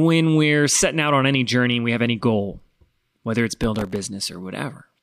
when we're setting out on any journey and we have any goal, whether it's build our business or whatever.